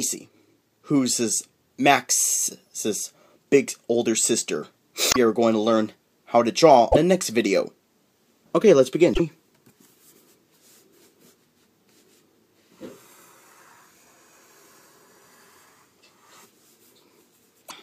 who's his Max's big older sister, are going to learn how to draw the next video. Okay, let's begin, we?